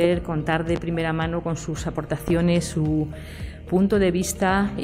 contar de primera mano con sus aportaciones, su punto de vista y